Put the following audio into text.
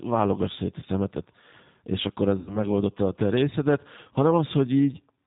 válogass szét a szemetet, és akkor ezzel megoldotta a te részedet, hanem az, hogy így